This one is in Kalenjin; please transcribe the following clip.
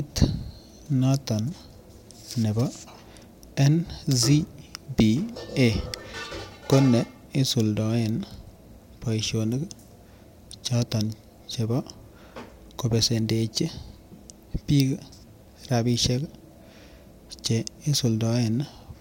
noton nebo NCBA ko ne isuldoen boisionik choton Chebo kobesendechi bik rabisiek Che isuldoen